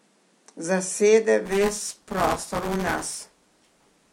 Zasede ves prostor v nas.